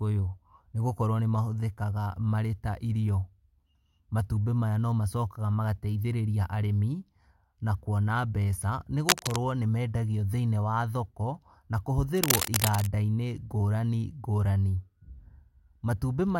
gĩkũyũ, nĩ gũkorwo nĩ mahũthĩkaga marĩ ta irio, matumbĩ maya no macokaga magateithĩrĩria arĩmi na kwona mbeca nĩ gũkorwo nĩ mendagio thĩinĩ wa thoko, na kũhũthĩrwo iganda-inĩ ngũrani ngũrani, matumbĩ